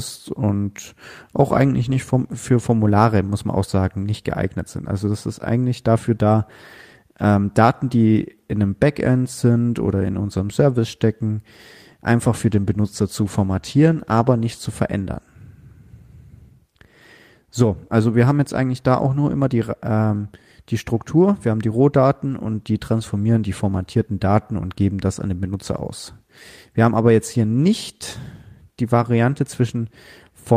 ist und auch eigentlich nicht für Formulare, muss man auch sagen, nicht geeignet sind. Also das ist eigentlich dafür da, ähm, Daten, die in einem Backend sind oder in unserem Service stecken, einfach für den Benutzer zu formatieren, aber nicht zu verändern. So, also wir haben jetzt eigentlich da auch nur immer die, ähm, die Struktur. Wir haben die Rohdaten und die transformieren die formatierten Daten und geben das an den Benutzer aus. Wir haben aber jetzt hier nicht die Variante zwischen